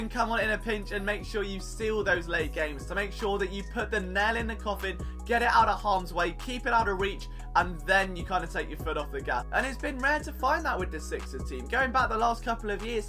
come on in a pinch and make sure you seal those late games. So make sure that you put the nail in the coffin get it out of harm's way, keep it out of reach, and then you kind of take your foot off the gas. And it's been rare to find that with the Sixers team. Going back the last couple of years,